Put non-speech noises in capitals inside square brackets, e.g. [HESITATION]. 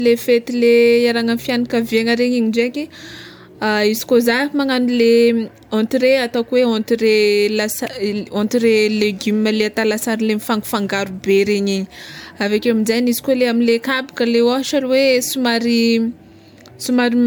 le fety le hiarahana amy fianankaviana regny igny ndraiky [HESITATION] izy koa zah magnagno le entrée ataoko hoe entrée las- entrée legioma le atao lasary le mifangafangaro be regny igny aveke aminjaigny izy koa le amle kabaka le ôhatra hoe somary somary